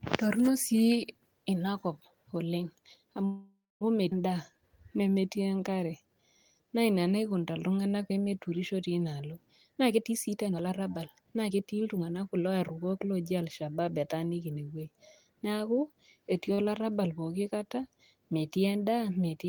Torono sii ina kop oleng' amu metii endaa, nemetii enkare, naa ina naikunita iltung'anak pee meturisho teinaalo. Naa ketii sii teena olarabal, naa ketii kulo tung'ana aruok oji Al-shabaab etaaniki ina wueji, neaku etii olarabal pooki kata, metii endaa metii